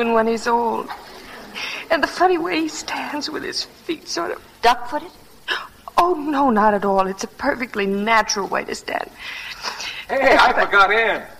when he's old. And the funny way he stands with his feet sort of. Duck footed? Oh, no, not at all. It's a perfectly natural way to stand. Hey, hey I forgot Anne.